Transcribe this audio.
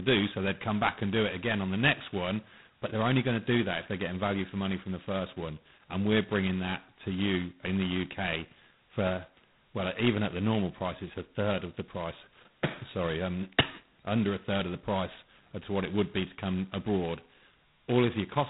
do, so they'd come back and do it again on the next one. But they're only going to do that if they're getting value for money from the first one. And we're bringing that to you in the UK for well, even at the normal price, it's a third of the price. sorry, um, under a third of the price to what it would be to come abroad. All of your costs